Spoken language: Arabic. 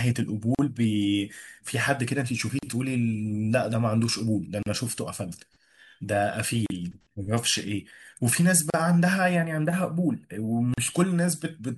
القبول بي... في حد كده انت تشوفيه تقولي لا ده ما عندوش قبول ده انا شفته قفلت ده قفيل ما اعرفش ايه وفي ناس بقى عندها يعني عندها قبول ومش كل الناس بت...